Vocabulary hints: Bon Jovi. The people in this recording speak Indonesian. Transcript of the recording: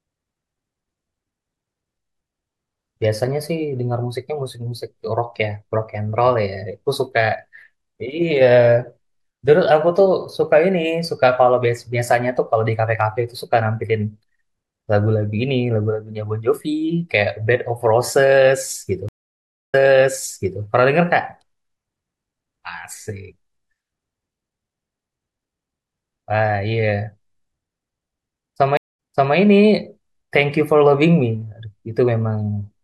Biasanya sih dengar musiknya musik-musik rock ya, rock and roll ya. Aku suka, iya. Dulu aku tuh suka ini, suka kalau bias- biasanya tuh kalau di kafe-kafe itu suka nampilin lagu-lagu ini, lagu-lagunya Bon Jovi, kayak Bed of Roses gitu. Pernah denger Kak? Asik. Ah iya. Sama ini Thank You for Loving Me. Aduh, itu memang